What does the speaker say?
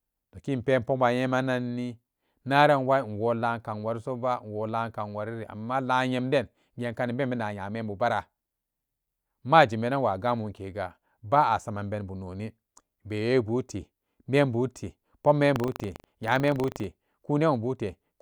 nokhin inpe in pok a nyemenanni naran wa in wo laan kam wariso ba inwo laan kamwariri amma laan yemden ken kanin ben na nyamembu bara ma jimanan wa gamumkega ba'a samu man beni bum noni bewe bu te membute pop membu te nya membu te kun neunbu